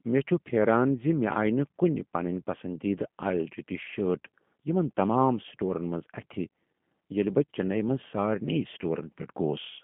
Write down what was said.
مےٚ چھُ پھیران ز مےٚ آیہ نہ کنہ پنٕنۍ پسندیدٕ آیزوڈ ٹی شرٹ یمن تمام سٹورن منٛز اتھِ یوٕ ییٚلہ بہ چننے منز سارنٕے سٹورن پیٹھ گوس۔